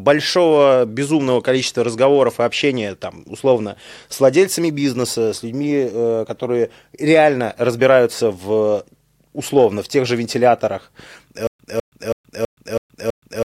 большого безумного количества разговоров и общения, там, условно, с владельцами бизнеса, с людьми, э, которые реально разбираются в условно, в тех же вентиляторах, Э,